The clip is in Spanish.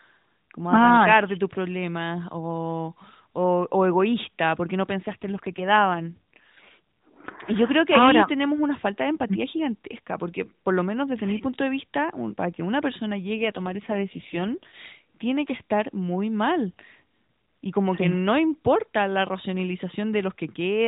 Como arrancar de tu problema o, o, egoísta porque no pensaste en los que quedaban. Y yo creo que ahí tenemos una falta de empatía mm. gigantesca, porque por lo menos desde mi punto de vista, para que una persona llegue a tomar esa decisión, tiene que estar muy mal. Y como que no importa la racionalización de los que